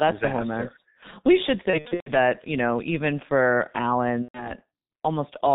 that's disaster. a whole mess. We should say too that, you know, even for Alan, that almost